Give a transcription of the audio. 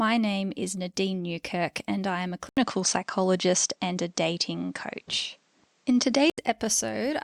My name is Nadine Neukirch, and I am a clinical psychologist and a dating coach. In today's episode,